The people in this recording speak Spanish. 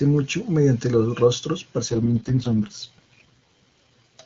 mucho mediante los rostros parcialmente en sombras.